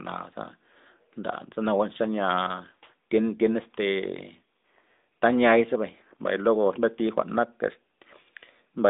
jwa'na za nda ze nawue nya zeyi'a nken nkken- este ta yi'ay zebay mbay luego thi jwa'n nak este mbay